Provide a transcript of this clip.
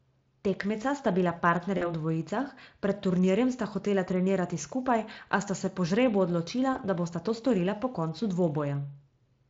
Tekmeca sta bila partnerja dvojicah, pred turnirjem sta hotela trenirati skupaj, a sta se po žrebu odločila, da bosta to storila po koncu dvoboja.